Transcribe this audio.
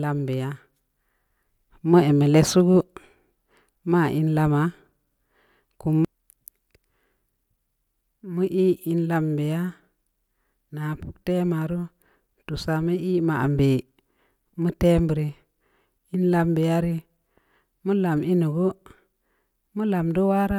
lam beya, mu em ya lessu geu, maa in lamaa, mu ii in lam beya, naa puktema ruu, tuusaa mu ii maan beh, mu tem beu rii, in lam beya rii, mu lam in yi gue, mu lam dii waraa,